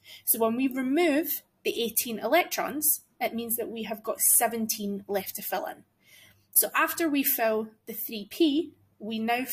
So when we remove the 18 electrons, it means that we have got 17 left to fill in. So after we fill the 3p, we now